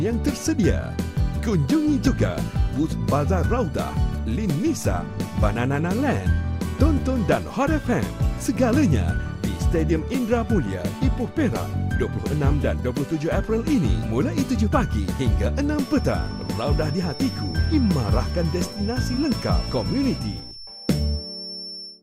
yang tersedia. Kunjungi juga Bus Bazar Raudah, Lin Nisa, Banana Land, Tonton dan Hot FM. Segalanya di Stadium Indra Mulia, Ipoh Perak, 26 dan 27 April ini mulai 7 pagi hingga 6 petang. Raudah di Hatiku, imarahkan destinasi lengkap community.